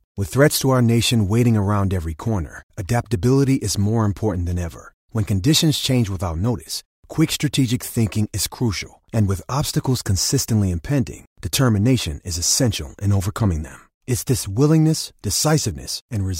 With threats to our nation waiting around every corner, adaptability is more important than ever. When conditions change without notice, quick strategic thinking is crucial. And with obstacles consistently impending, determination is essential in overcoming them. It's this willingness, decisiveness, and